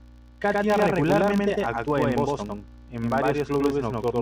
Katya regularmente actúa en Boston en varios clubes nocturnos